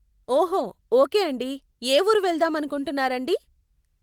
ఓహో, ఓకే అండి, ఏ ఊరు వెళ్దామనుకుంటున్నారండి?